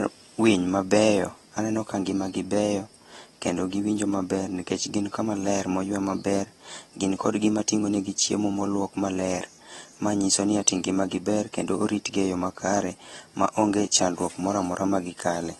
winy mabeyo. Aneno ka ngima gi beyo. Kendo giwinjo maber nikech, gin kamaler, ma oywe maber. Gin kod gima tingó negi chiemo moluok maler. Ma nyiso ni ati ngima gi ber kendo orit gi e yo makare ma onge chandruok moro amora ma gikale.